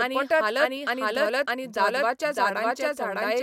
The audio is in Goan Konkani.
सरपटत आनी हालतआनी धोलत जादवाच्या झाडांचे